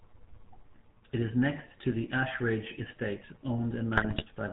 It is next to the Ashridge Estate, owned and managed by The